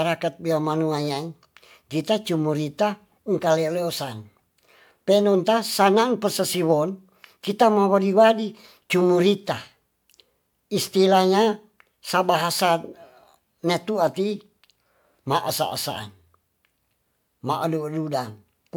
bio manu ayai gita cumurita eng kaleo leosan penon ta sanang pe se siwon kita ma wadi wadi cumurita istilanya sa bahasa natu ati ma asa asaan ma adu adudang